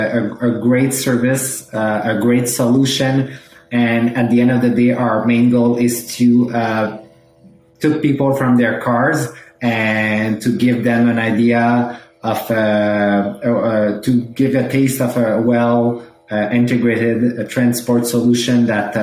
a, a, a great service, uh, a great solution. And at the end of the day, our main goal is to uh, took people from their cars and to give them an idea of uh, uh, to give a taste of a well uh, integrated uh, transport solution that